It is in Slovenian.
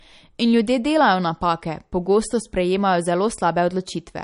In ljudje delajo napake, pogosto sprejemajo zelo slabe odločitve.